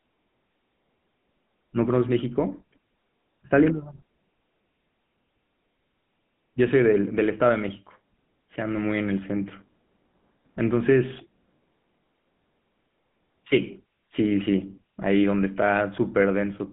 ¿No conoces México? Está lindo. Yo soy del, del Estado de México. Se ando muy en el centro. Entonces, sí, sí, sí. Ahí donde está súper denso